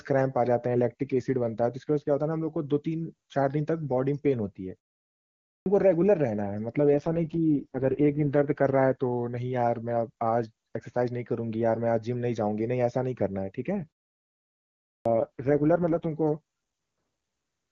cramp आ जाते हैं लैक्टिक एसिड बनता है तो इसके वजह से क्या होता है ना हम लोग को दो तीन चार दिन तक बॉडी में पेन होती है तुमको रेगुलर रहना है मतलब ऐसा नहीं कि अगर एक दिन दर्द कर रहा है तो नहीं यार मैं अब आज एक्सरसाइज नहीं करूंगी यार मैं आज जिम नहीं जाऊंगी नहीं ऐसा नहीं करना है ठीक है रेगुलर मतलब तुमको